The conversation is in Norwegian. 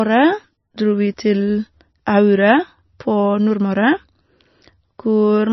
Åre dro vi til Aure på Nordmøre, hvor